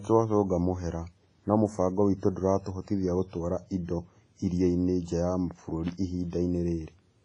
twacūnga mũhera, no mũbango witũ ndũratũhotithia gũtwara indo iria-inĩ nja ya mabũrũri ihinda-inĩ rĩrĩ.